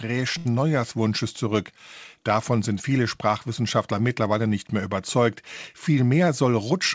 hebräischen Neujahrswunsches zurück. Davon sind viele Sprachwissenschaftler mittlerweile nicht mehr überzeugt. Vielmehr soll Rutsch